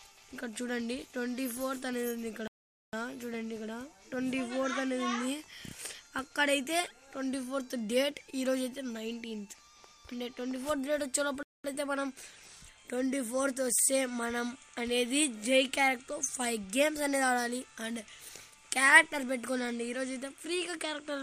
ఇక్కడ చూడండి twenty fourth అనేది ఉంది ఇక్కడ చూడండి ఇక్కడ ట్వంటీ ఫోర్త్ అనేది ఉంది అక్కడైతే ట్వంటీ ఫోర్త్ డేట్ ఈరోజు అయితే నైన్టీన్త్ అంటే ట్వంటీ ఫోర్త్ డేట్ వచ్చేటప్పుడైతే మనం ట్వంటీ ఫోర్త్ వస్తే మనం అనేది జై క్యారెక్టర్ ఫైవ్ గేమ్స్ అనేది ఆడాలి అండ్ క్యారెక్టర్ పెట్టుకున్నాండి ఈరోజు అయితే ఫ్రీగా క్యారెక్టర్